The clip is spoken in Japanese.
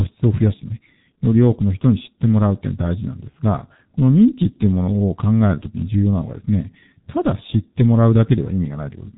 出を増やしてね、より多くの人に知ってもらうっていうのは大事なんですが、この認知っていうものを考えるときに重要なのがですね、ただ知ってもらうだけでは意味がないということで